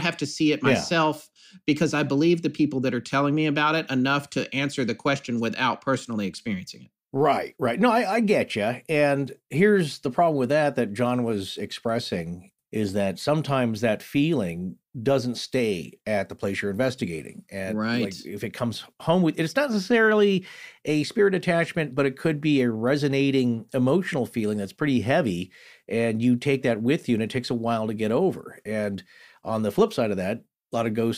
have to see it myself yeah. because I believe the people that are telling me about it enough to answer the question without personally experiencing it. Right, right. No, I, I get you. And here's the problem with that that John was expressing is that sometimes that feeling doesn't stay at the place you're investigating. And right. Like if it comes home with it's not necessarily a spirit attachment, but it could be a resonating emotional feeling that's pretty heavy. And you take that with you and it takes a while to get over. And on the flip side of that, a lot of ghost